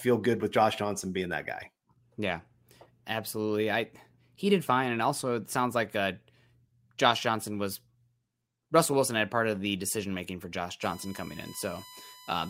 feel good with Josh Johnson being that guy. Yeah, absolutely. I he did fine, and also it sounds like uh, Josh Johnson was Russell Wilson had part of the decision making for Josh Johnson coming in. So uh,